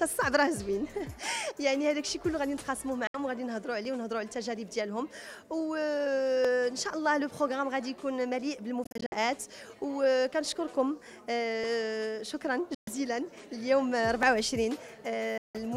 الصعب راه زوين مزيانين يعني هذاك الشيء كله غادي نتخاصموا معاهم وغادي نهضروا عليه ونهضروا على التجارب ديالهم وان شاء الله لو بروغرام غادي يكون مليء بالمفاجات وكنشكركم آه، شكرا جزيلا اليوم 24 آه،